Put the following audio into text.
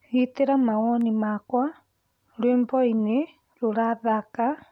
gitira mawoni makwa rwĩmbo ini rurathaka